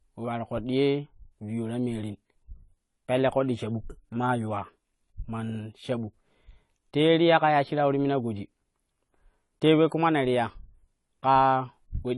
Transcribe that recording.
we ular ƙoɗɗi ye viyo ta meerim pelle ƙoɗɗi sha buk maa yuwa, man sha buk te ye ti ya ka ya shirau ti mina goji te ule kuma ne ti ya ka we